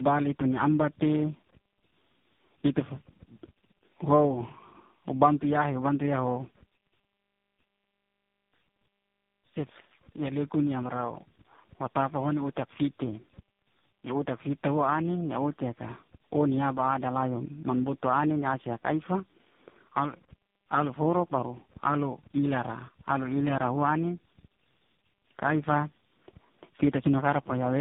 bale tu nya'amba te itufu hoy bantu ya'he, bantu yaa'ho cef yeleku nayam yroo fata'fo houn huta'vite. nak huta'vite nya'wa ai'nin, nya ote ka an'nyabada la'yo mam but to ai'nin nya'sa kaif a'aluk'forok baru alu ila'ra. alu ira'ra na ai'nin kaifa fita'si no karak